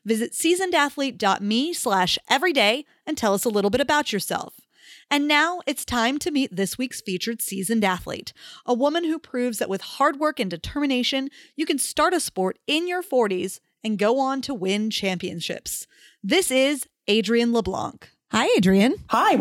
visit seasonedathlete.me slash everyday and tell us a little bit about yourself. And now it's time to meet this week's featured seasoned athlete, a woman who proves that with hard work and determination, you can start a sport in your 40s and go on to win championships. This is Adrienne LeBlanc. Hi, Adrienne. Hi,